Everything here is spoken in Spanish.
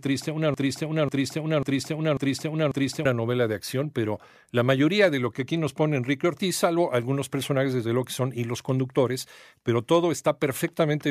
una novela de acción, pero la mayoría de lo que aquí nos pone Enrique Ortiz, salvo algunos personajes desde lo que son y los conductores, pero todo está perfectamente